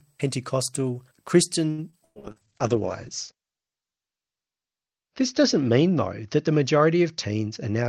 Pentecostal, Christian, or otherwise. This doesn't mean, though, that the majority of teens are now